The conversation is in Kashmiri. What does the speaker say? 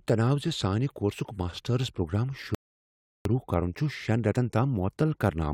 تناو ز سانہ کورسک ماسٹٲرس پروگرام شروع کرُن چھُ شین ریتن تام معطل کرنہٕ